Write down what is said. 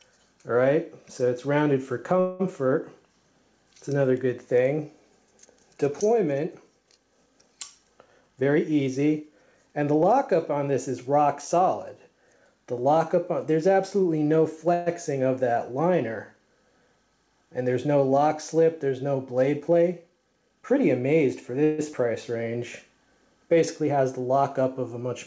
All right, so it's rounded for comfort. It's another good thing. Deployment very easy. And the lockup on this is rock solid. The lockup on, there's absolutely no flexing of that liner. And there's no lock slip, there's no blade play. Pretty amazed for this price range. Basically has the lockup of a much